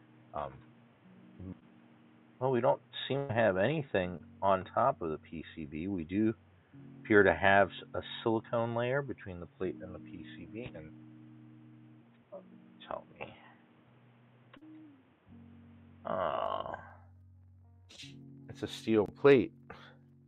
um, well, we don't seem to have anything on top of the PCB. We do appear to have a silicone layer between the plate and the PCB. And um, tell me. Ah. it's a steel plate.